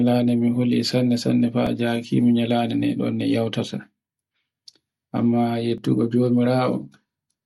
nyalande mi huli sanne sanne fa ajakimi nyande ɗe fa a yautata. Amma yettugo jomiraawo